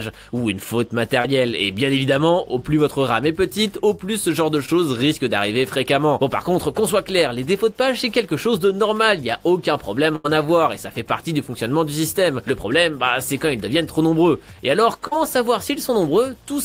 ou une faute matérielle et bien évidemment au plus votre RAM est petite au plus ce genre de choses risque d'arriver fréquemment. Bon par contre, qu'on soit clair, les défauts de page c'est quelque chose de normal, il n'y a aucun problème à en avoir et ça fait partie du fonctionnement du système. Le problème, bah, c'est quand ils deviennent trop nombreux. Et alors, comment savoir s'ils sont nombreux Tout